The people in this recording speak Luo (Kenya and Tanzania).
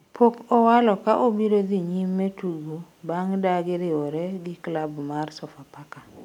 pok owalo ka obiro dhi nyime tigo bang' dagi riwore gi klab mar Sofapaka